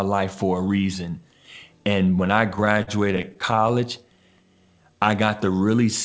life for a reason. And when I graduated college, I got to really